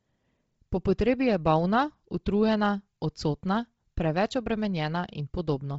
Po potrebi je bolna, utrujena, odsotna, preveč obremenjena in podobno.